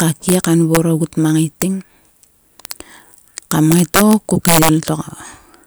Ka kie ka nvor oguon ma ngaiting. Kam ngai to ko ke yel to